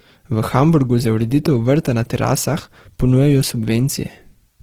V Hamburgu za ureditev vrta na terasah ponujajo subvencije.